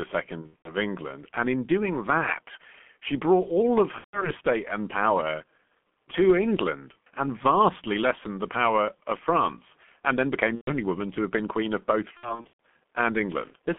II of England. And in doing that, she brought all of estate and power to England and vastly lessened the power of France, and then became only woman to have been Queen of both France and England. There's